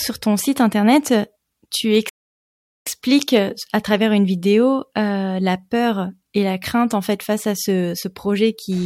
sur ton site internet, tu expliques à travers une vidéo la peur et la crainte en fait face à ce, projet qui,